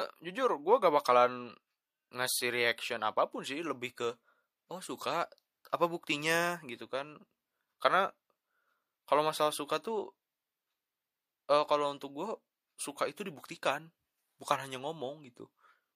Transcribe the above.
jujur gue gak bakalan ngasih reaction apapun sih lebih ke oh suka apa buktinya gitu kan karena kalau masalah suka tuh uh, kalau untuk gue suka itu dibuktikan bukan hanya ngomong gitu